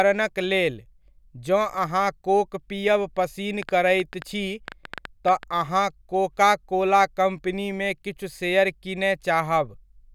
उदाहरणक लेल, जँ अहाँ कोक पीयब पसिन करैत छी, तँ अहाँ कोका कोला कम्पनीमे किछु शेयर कीनय चाहब।